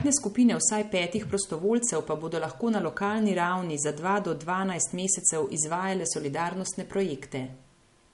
skupine vsaj petih prostovoljcev pa bodo lahko na lokalni ravni za dva do dvanajst mesecev izvajale solidarnostne projekte.